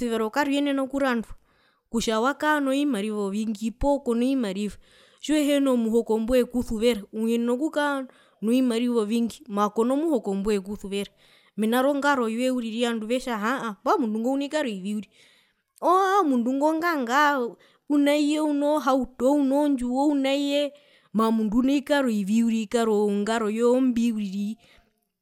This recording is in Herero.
orusuvero karuyenene okurandwa kutja wakaa notjimariva otjingi poo kono vimariva tjiuhena muhoko mbwekusuvera uyenena okukaa novimariva ovingi maa kona muhuko mbwekusuvera ovandu vetjavi aahaa mbwae omundu ngo unovikaro vivi uri aaa omundu ngo ongngaa unaiye uno hautooo unondjiwo unaiye maa omundu uno vikaro vivi uriri ovikaro ongaroye ombi uriri